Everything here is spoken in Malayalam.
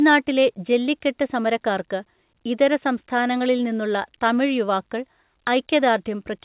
തമിഴ്നാട്ടിലെ ജല്ലിക്കെട്ട് സമരക്കാർക്ക് ഇതര സംസ്ഥാനങ്ങളിൽ നിന്നുള്ള തമിഴ് യുവാക്കൾ ഐക്യദാർഢ്യം